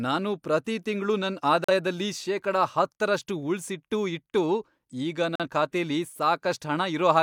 ನಾನು ಪ್ರತೀ ತಿಂಗ್ಳು ನನ್ ಆದಾಯದಲ್ಲಿ ಶೇಕಡ ಹತ್ತರಷ್ಟು ಉಳ್ಸಿಟ್ಟೂ ಇಟ್ಟೂ ಈಗ ನನ್ ಖಾತೆಲಿ ಸಾಕಷ್ಟ್ ಹಣ ಇರೋ